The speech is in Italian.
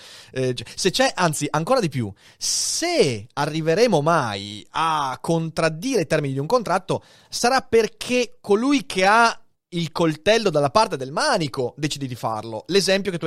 Eh, cioè, se c'è, anzi, ancora di più, se arriveremo mai a contraddire i termini di un contratto, sarà perché colui che ha il coltello dalla parte del manico, decidi di farlo. L'esempio che tu